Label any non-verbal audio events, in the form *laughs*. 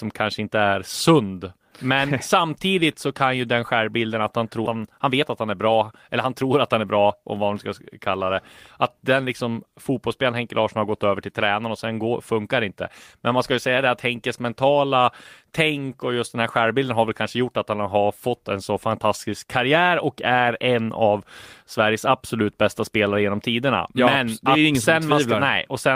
som kanske inte är sund men *laughs* samtidigt så kan ju den skärbilden att han tror han, han vet att han är bra, eller han tror att han är bra, om vad man ska kalla det. Att den liksom fotbollsspelaren Henke Larsson har gått över till tränaren och sen går, funkar inte. Men man ska ju säga det att Henkes mentala tänk och just den här skärbilden har väl kanske gjort att han har fått en så fantastisk karriär och är en av Sveriges absolut bästa spelare genom tiderna. Ja, men det är ingen sen som tvivlar. ska, nej, och sen